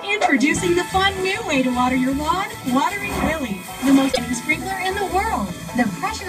Introducing the fun new way to water your lawn, Watering Willy, the most entertaining sprinkler in the world. The pressure